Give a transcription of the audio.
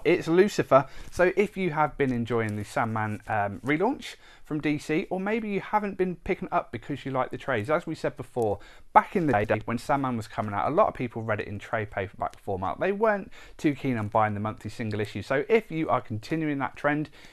It's Lucifer. So if you have been enjoying the Sandman um, relaunch from DC, or maybe you haven't been picking up because you like the trades, as we said before, back in the day when Sandman was coming out, a lot of people read it in trade paperback format. They weren't too keen on buying the monthly single issue. So if you are continuing that trend,